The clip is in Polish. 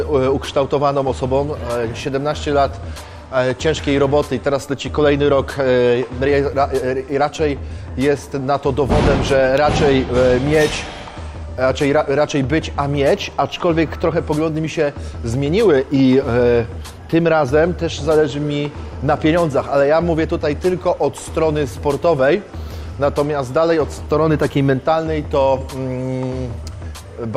e, ukształtowaną osobą. 17 e, lat e, ciężkiej roboty i teraz leci kolejny rok raczej jest na to dowodem, że raczej mieć raczej, raczej być, a mieć, aczkolwiek trochę poglądy mi się zmieniły i tym razem też zależy mi na pieniądzach, ale ja mówię tutaj tylko od strony sportowej, natomiast dalej od strony takiej mentalnej to. Mm,